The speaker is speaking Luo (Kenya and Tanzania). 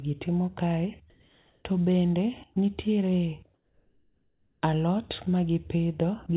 jogi timo kae, to bende nitiere alot ma gipidho